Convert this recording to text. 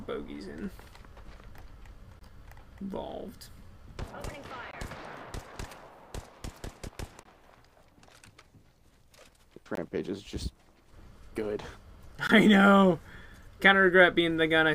bogeys in involved. Opening fire. Rampage is just good. I know. Kind of regret being the gun I